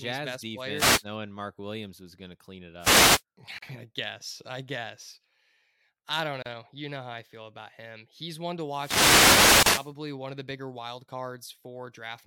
jazz defense, players. knowing Mark Williams was going to clean it up. I guess. I guess. I don't know. You know how I feel about him. He's one to watch, though. Probably one of the bigger wild cards for draft